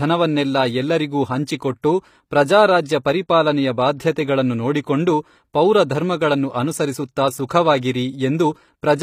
ಧನವನ್ನೆಲ್ಲಾ ಎಲ್ಲರಿಗೂ ಹಂಚಿಕೊಟ್ಟು ಪ್ರಜಾರಾಜ್ಯ ಪರಿಪಾಲನೆಯ ಬಾಧ್ಯತೆಗಳನ್ನು ನೋಡಿಕೊಂಡು ಪೌರಧರ್ಮಗಳನ್ನು ಅನುಸರಿಸುತ್ತಾ ಸುಖವಾಗಿರಿ, ಎಂದು